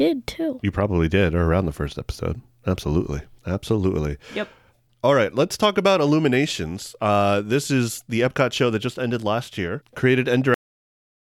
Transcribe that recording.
did too. You probably did, or around the first episode. Absolutely, absolutely. Yep. All right, let's talk about Illuminations. Uh, this is the Epcot show that just ended last year, created and directed